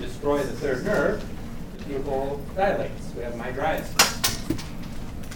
destroy the third nerve, the pupil dilates. We have mydriasis.